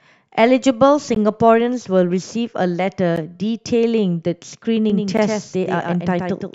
eligible Singaporeans will receive a letter detailing the screening tests they are entitled